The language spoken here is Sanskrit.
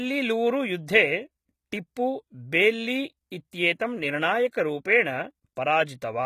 पोल्लिलूरुयुद्धे टिप्पु बेय् ल्ली इत्येतं निर्णायकरूपेण पराजितवान्।